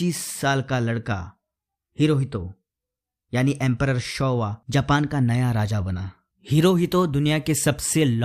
साल का लड़का हिरोहितो यानी एम्पर शोवा जापान का नया राजा बना हिरोहितो दुनिया के सबसे